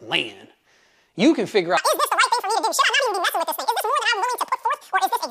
plan. You can figure out, is this the right thing for me to do? Should I not even be messing with this thing? Is this more than I'm willing to put forth? Or is this